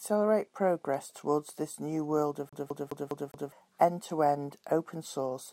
accelerate progress towards this new world of end-to-end open source